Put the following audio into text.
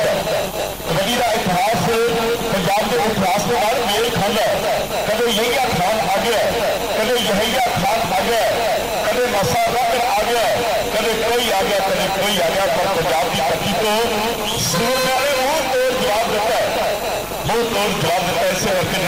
खाला कदे यहिया खान आ गया कदे यहिया खान आ गया कदे मसा रकर आ गया कदे कोई आ गया कदे कोई आ गया पर पंजाब की पट्टी तो सूरत वाले मुंह तोड़ जवाब देता है मुंह तोड़ जवाब देता है इससे हरकत